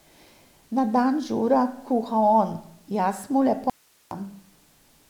Na dan žura kuha on, jaz mu le pomagam.